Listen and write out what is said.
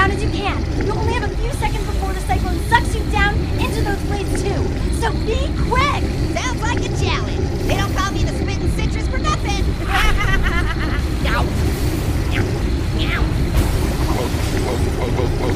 down as you can. You only have a few seconds before the cyclone sucks you down into those blades too. So be quick! Sounds like a challenge. They don't call me the spitting citrus for nothing. Now.